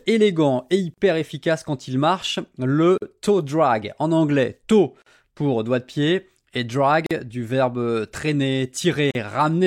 élégant et hyper efficace quand il marche, le toe drag. En anglais, toe pour doigt de pied et drag du verbe traîner, tirer, ramener